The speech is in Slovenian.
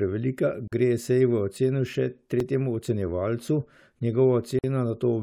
prevelika, gre esej v oceno še tretjemu ocenjevalcu, njegova ocena nato